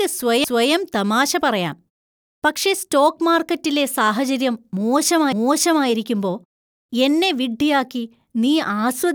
സ്വയം തമാശ പറയാം, പക്ഷേ സ്റ്റോക്ക് മാർക്കറ്റിലെ സാഹചര്യം മോശമായിരിക്കുമ്പോ എന്നെ വിഡ്ഢിയാക്കി നീ